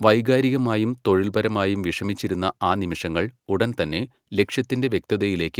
വൈകാരികമായും തൊഴില്പരമായും വിഷമിച്ചിരുന്ന ആ നിമിഷങ്ങൾ ഉടൻ തന്നെ ലക്ഷ്യത്തിന്റെ വ്യക്തതയിലേക്ക്